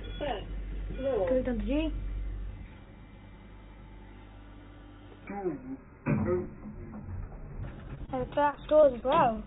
Go down to G. stores. And glass doors as well. Going down to the